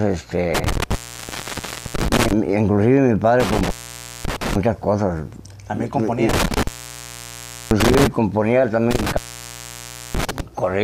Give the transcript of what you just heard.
este, inclusive mi padre muchas cosas. También componía. componía también